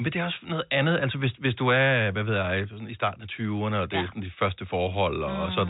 det er også noget andet, altså hvis, hvis du er, hvad ved jeg, sådan i starten af 20'erne, og det ja. er sådan de første forhold og, mm. sådan